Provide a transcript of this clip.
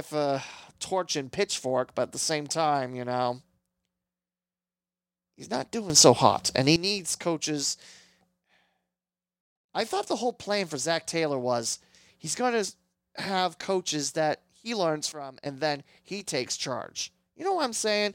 a torch and pitchfork, but at the same time, you know, he's not doing so hot, and he needs coaches. I thought the whole plan for Zac Taylor was he's going to have coaches that he learns from and then he takes charge. You know what I'm saying?